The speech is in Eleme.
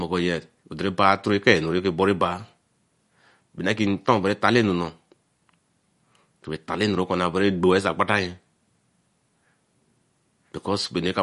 mor kor yes oderay bai tore kei anu ray burry bai. Nnekinton berre talley nor bai talley ekunne berre gbee so ekpataye because bay anu ray ka